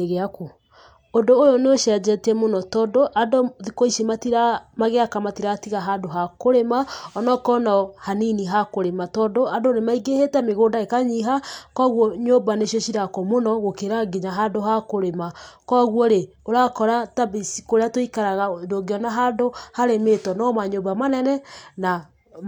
gĩaku? Ũndũ ũyũ nĩũcenjetie mũno tondũ andũ thikũ ici magĩaka matiakaga matiratiga handũ ha kũrima ona okorũo hanini ha kũrima tondũ andũ nĩ maingĩhĩte, mĩgunda ĩkanyiha kũoguo nyũmba nĩcio cirakwo mũno gũkĩra handũ ha kũrima. Kũoguo rĩ, ũrakora Tabishi kũria tũikaraga ndũngĩona handũ harĩmĩtwo no manyũmba manene na